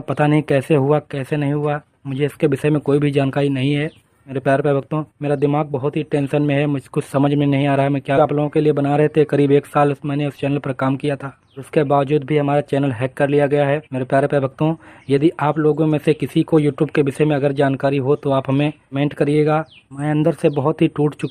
पता नहीं कैसे हुआ कैसे नहीं हुआ मुझे इसके विषय में कोई भी जानकारी नहीं है मेरे प्यार पे वक्तों मेरा दिमाग बहुत ही टेंशन में है मुझ कुछ समझ में नहीं आ रहा है मैं क्या आप लोगों के लिए बना रहे थे करीब एक साल मैंने उस चैनल पर काम किया था उसके बावजूद भी हमारा चैनल हैक कर लिया गया है मेरे प्यारे प्यारे भक्तों यदि आप लोगों में से किसी को यूट्यूब के विषय में अगर जानकारी हो तो आप हमें कमेंट करिएगा मैं अंदर से बहुत ही टूट